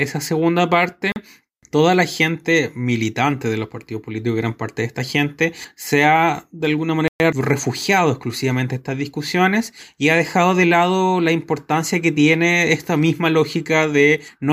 esa segunda parte toda la gente militante de los partidos políticos, gran parte de esta gente, se ha de alguna manera refugiado exclusivamente a estas discusiones y ha dejado de lado la importancia que tiene esta misma lógica de no